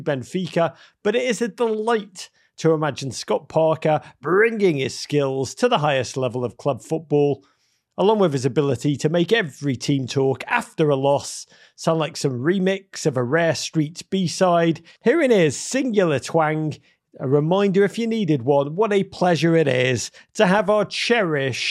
Benfica, but it is a delight to imagine Scott Parker bringing his skills to the highest level of club football along with his ability to make every team talk after a loss sound like some remix of a rare Streets B side. Hearing his singular twang, a reminder if you needed one, what a pleasure it is to have our cherished